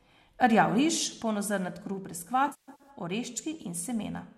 Rjav riž, polnozrnat kruh brez kvasa, oreščki in semena.